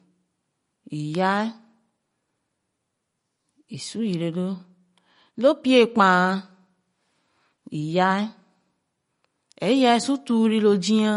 i yaa i su yere loo lo pie kpaa iyaa ɛɛ ye su tuure lo zia